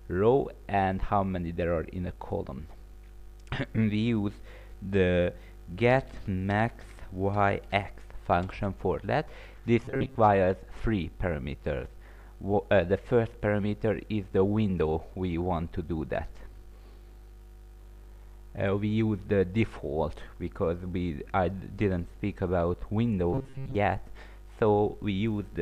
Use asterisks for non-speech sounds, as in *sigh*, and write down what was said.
row and how many there are in a column *coughs* we use the get max yx function for that this requires three parameters w uh, the first parameter is the window we want to do that uh, we use the default because we I didn't speak about windows yet so we use